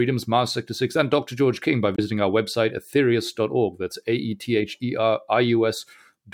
Freedoms, Mars Sector Six, and Dr. George King by visiting our website aetherius.org. That's a e t h e r i u s